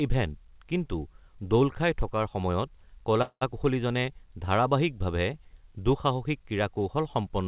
event, কিন্তু দোল খাই থকাৰ সময়ত কলা-কুশলীজনে ধাৰাবাহিকভাৱে দুঃসাহসিক ক্ৰীড়াকৌশল সম্পন্ন